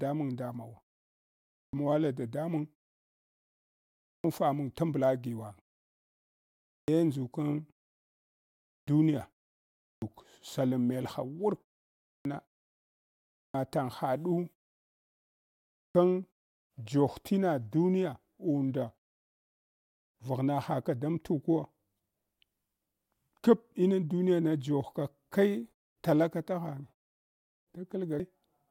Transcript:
dadamang nda mawa angamawala dadamang shanfa mang tambla giwang shanfe mang tambla giwang naye ndʒukan duniya tandzuk salan melha wurka nana tang haɗu akan joh tina duniya unda vaghna haka dam tukwa kap ina duniyana yohka kai talaka taghang takal gayi